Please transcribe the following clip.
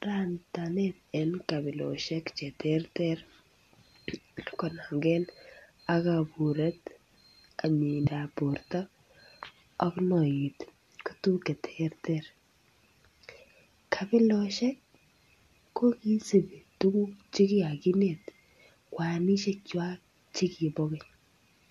kamuratanet eng' kabiloshek che terter konamgei ak kaburet ak mieindo ap borto ak noiyet ko tukuk che terter. Kabiloshek ko kiisubi tukuk che kikakineet kwanishek chwaak che kibo keny.